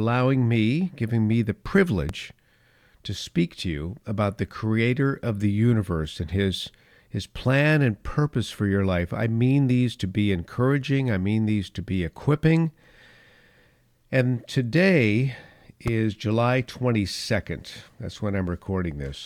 allowing me, giving me the privilege to speak to you about the creator of the universe and his his plan and purpose for your life. I mean these to be encouraging, I mean these to be equipping. And today is July 22nd. That's when I'm recording this.